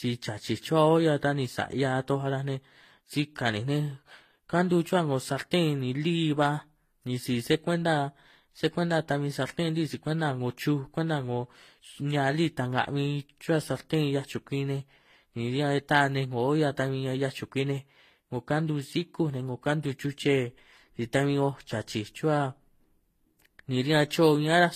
si chachij chuhua olla ta ni sa' 'hia toj ara nej si ka'nij nej kantu chuhua 'ngo sarten, ni lí baj ni si sé kwenta sé kwenta ta bin sarten lí, si kwenta 'ngo chuj kwenta 'ngo nihia lí ta'nga bin chuhua sarten 'hiaj chukwi nej, ni ñan taaj nej 'ngo olla ta bin 'hiaj chukwi nej 'ngo kantu sikú nej, 'ngo kantu chuche si ta bin o' chachij chuhua, ni riñan chio bin aranj